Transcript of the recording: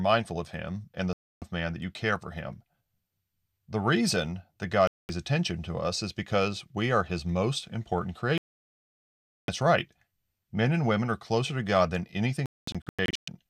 mindful of him, and the of Man that you care for him? The reason that God pays attention to us is because we are his most important creation. That's right. Men and women are closer to God than anything else in creation.